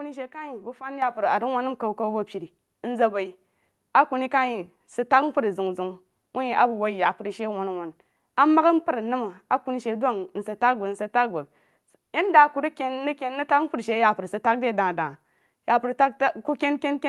shí kaín bəg fan yapər a rig won nam kalokaw a bo perí mzəg bəí atuni kai sid təg mpər zeun zeun wah a bəg wuh yapər shi won won amək mpər nam akuni shi dong msid təg bəg msid təg bəg yenda a ku tig ken mrig ken mrig ken mka’g təg mpər shi tagər sid təg de aa da yapər təg de da da ku ken ken